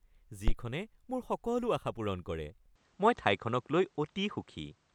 যিখনে মোৰ সকলো আশা পূৰণ কৰে, মই ঠাইখনক লৈ অতি সুখী।